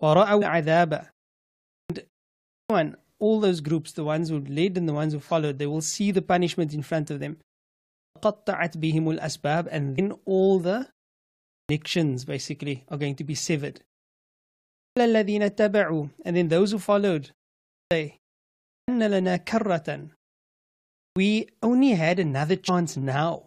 and everyone, all those groups, the ones who led and the ones who followed, they will see the punishment in front of them. الْأَسْبَابِ And then all the, connections, basically, are going to be severed. الَّذِينَ اتَّبَعُوا And then those who followed say, أَنَّ لَنَا كَرَّةً we only had another chance now,